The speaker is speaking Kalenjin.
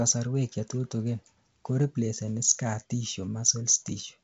kasorwek chetutugin ,ko replaseni scar tissue muscle tissue